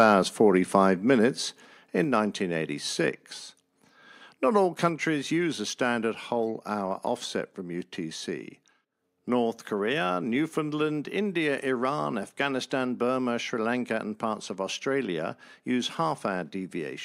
hours 45 minutes in 1986. Not all countries use a standard whole hour offset from UTC. North Korea, Newfoundland, India, Iran, Afghanistan, Burma, Sri Lanka, and parts of Australia use half hour deviations,